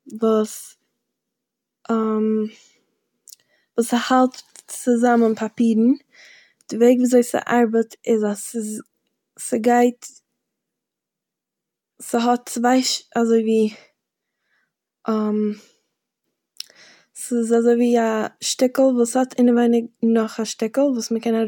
וואס וואס ס'האלט צוזאמען פאפירן. די וועג וויזוי ס'ארבעט איז אז ס'איז- ס'גייט- ס'האט צוויי ש- אזויווי ס'איז אזויווי א שטיקל וואס ס'האט אינעווייניג נאך א שטיקל וואס מ'קען